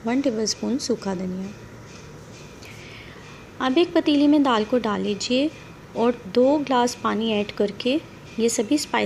one table spoon सूखा धनिया अब एक पतीली में दाल को डाल लीजिए और दो ग्लास पानी ऐड करके ये सभी